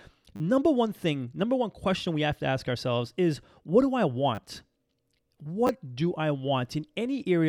Number one thing, number one question we have to ask ourselves is what do I want? what do I want in any area